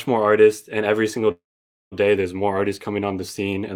more artists, and every single day there's more artists coming on the scene and